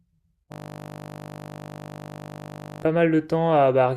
pas mal de temps à bah,